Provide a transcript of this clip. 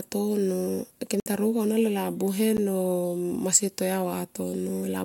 vatono kem ta rokuk alo labuhe mo masi toya vatono.